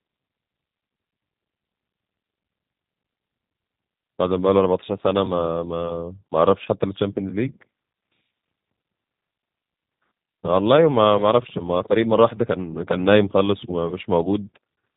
بعد ما بقاله 14 سنه ما ما ما قربش حتى للتشامبيونز ليج والله ما ما اعرفش ما فريق مره واحده كان كان نايم خالص ومش موجود